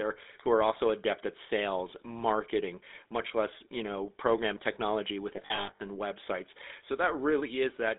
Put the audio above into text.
there who are also adept at sales, marketing, much less, you know, program technology with apps and websites. So that really is that